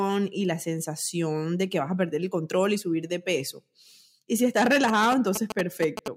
y la sensación de que vas a perder el control y subir de peso. Y si estás relajado, entonces perfecto.